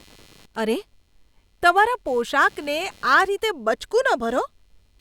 અરે, તમારા પોશાકને આ રીતે બચકું ન ભરો.